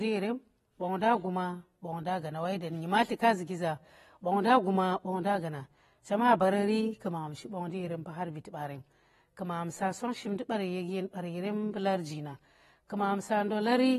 ndi yerem, bong nda guma bongnda gaana, wa yanda nuge nyimatli ka zuki za bong nda gaana chema barari magham shi bong ndi yerem mbu har viti barem, magham sa song shimndi bar- yen bar yerem mbu larji nang ku magham sa ndolari